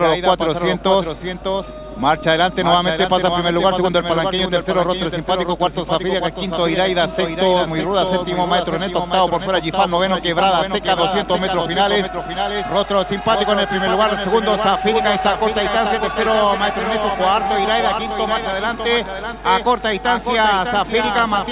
los 400 Marcha adelante, nuevamente pasa al primer lugar, segundo el palanqueño, tercero rostro simpático, cuarto zafirica, quinto Iraida, sexto muy ruda, séptimo Maestro Neto, octavo por fuera Gifán, noveno Quebrada Seca, 200 metros finales, rostro simpático en el primer lugar, segundo está a corta distancia, tercero Maestro Neto, cuarto Iraida, quinto Marcha adelante, a corta distancia zafirica mantiene